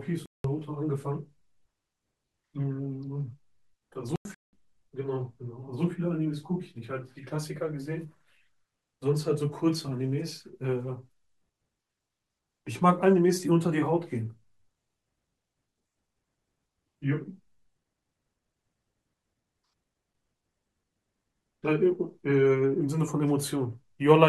Piece Naruto angefangen. Mhm. Da so genau, genau. So viele Animes gucke ich nicht. Halt die Klassiker gesehen, sonst halt so kurze Animes. Äh, ich mag Animes, die unter die Haut gehen. Jo, äh, äh, Im Sinne von Emotionen. Your Lie